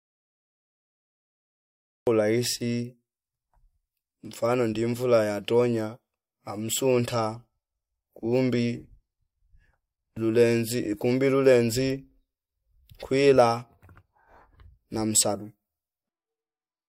ulahisi mfano ndimvula yatonya amsunta kumbi dulenzi ikumbi lulenzi kwila na msalu